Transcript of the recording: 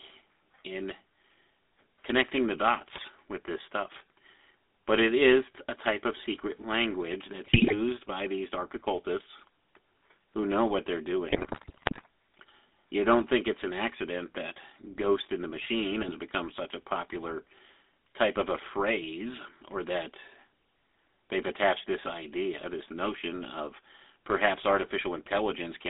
in connecting the dots with this stuff but it is a type of secret language that's used by these dark occultists who know what they're doing. You don't think it's an accident that Ghost in the Machine has become such a popular type of a phrase, or that they've attached this idea, this notion of perhaps artificial intelligence can